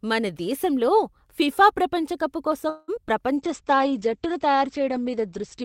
మన దేశంలో, ఫిఫా ప్రపంచ కప్ కోసం ప్రపంచ స్థాయి జట్టును తయారుచేయడం మీద దృష్టి